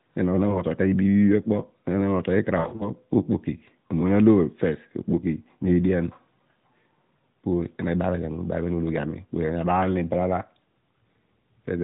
na nenogho teiy iibi okpo. inogho dia mo otuay ikarabh okpo. omoon aloor first no okpoki nedian po obho nebaal manigha mologhi ologhi anii abaal ni balala. pezo